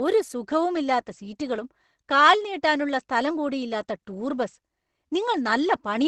ഒരു സുഖവുമില്ലാത്ത സീറ്റുകളും കാൽ നീട്ടാനുള്ള സ്ഥലം കൂടി ഇല്ലാത്ത ടൂർ ബസ്. നിങ്ങൾ നല്ല